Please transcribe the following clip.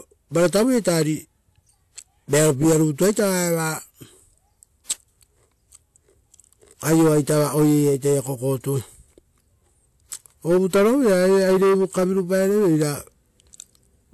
varatavuia eari vearopiearutua va eva aioaita oiraia eira ita kokotu, ovutarovuia eari aire ita kokotu, ovutarovuia eari aireivu kavirupaereveira